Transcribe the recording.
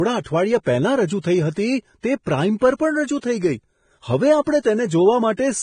થોડા અઠવાડિયા પહેલા રજૂ થઈ હતી તે પ્રાઈમ પર પણ રજૂ થઈ ગઈ! હવે આપણે તેને જોવા માટે